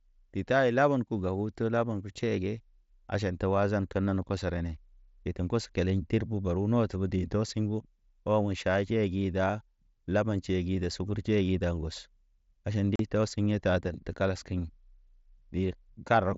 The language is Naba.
Di tay laban ku gawu te laban ge tʃehege. Aʃan te wazan tenan kosere ne, ɓeteŋ ŋgos geleŋ tir bo baru nɔ tebe de dɔ siŋgo. Ɔ ho ʃiya kiya gida, laban tʃiya gi da sugur tiya gida ŋgɔs. Aʃan ndi taw siɲe taten te kalas keɲ, ɗir karaɓo,